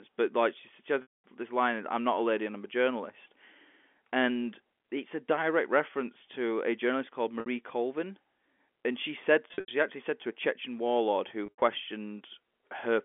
but like she, she has this line: "I'm not a lady and I'm a journalist," and it's a direct reference to a journalist called Marie Colvin, and she said to she actually said to a Chechen warlord who questioned her